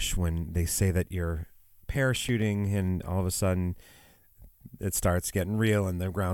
when they say that you're parachuting and all of a sudden it starts getting real and the ground